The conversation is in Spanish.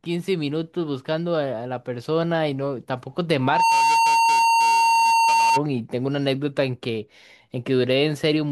15 minutos buscando a, a la persona y no, tampoco te marca dónde fue que te dispararon. Y tengo una anécdota en que, en que duré en serio